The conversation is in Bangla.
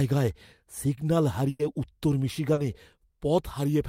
জায়গায় সিগন্যাল হারিয়ে উত্তর মিশিগানে পথ হারিয়ে